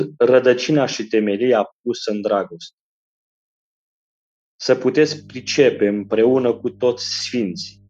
rădăcina și temelia pusă în dragoste, să puteți pricepe împreună cu toți sfinții